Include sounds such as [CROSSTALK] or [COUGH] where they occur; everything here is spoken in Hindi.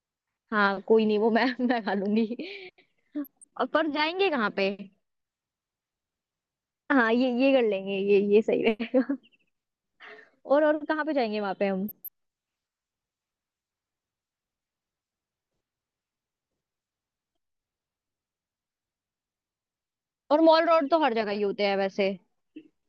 हाँ कोई नहीं वो मैं [LAUGHS] मैं खा लूंगी और पर जाएंगे कहाँ पे हाँ ये ये कर लेंगे ये ये सही रहेगा और और कहाँ पे जाएंगे वहां पे हम और मॉल रोड तो हर जगह ही होते हैं वैसे